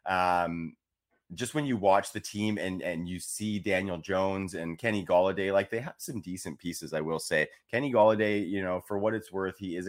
um, just when you watch the team and and you see Daniel Jones and Kenny Golladay, like they have some decent pieces, I will say. Kenny Golladay, you know, for what it's worth, he is